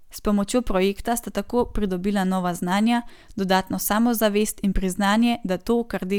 S pomočjo projekta sta tako pridobila nova znanja, dodatno samozavest in priznanje, da to, kar